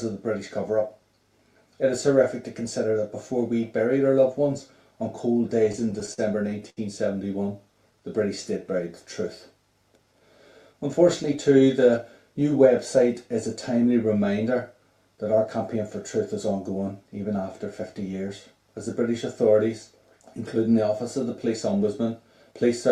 of the British cover up. It is horrific to consider that before we buried our loved ones on cold days in December 1971, the British state buried the truth. Unfortunately, too, the new website is a timely reminder that our campaign for truth is ongoing even after 50 years, as the British authorities, including the Office of the Police Ombudsman, Police